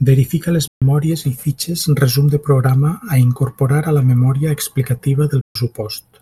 Verifica les memòries i fitxes resum de programa, a incorporar a la memòria explicativa del pressupost.